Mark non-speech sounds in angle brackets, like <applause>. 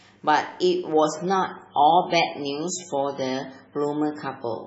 but it was not all bad news for the <unintelligible> couple